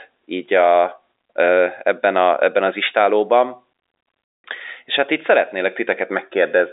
így a, ebben, a, ebben az istálóban. És hát itt szeretnélek titeket megkérdezni,